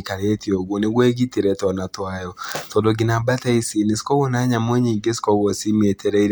ĩikarĩte ũguo nĩguo ĩgitĩre twana twayo. Tondũ ngina mbata ici nĩ cokoragwo na nyamũ nyingĩ cikoragwo cimĩetereire